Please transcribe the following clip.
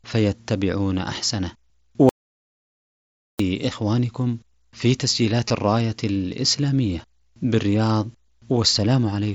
فيتبعون أحسنه إخوانكم في تسجيلات الراية الإسلامية بالرياض والسلام